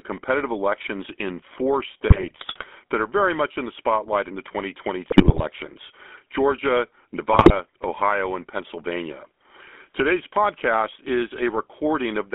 competitive elections in four states that are very much in the spotlight in the 2022 elections Georgia, Nevada, Ohio, and Pennsylvania. Today's podcast is a recording of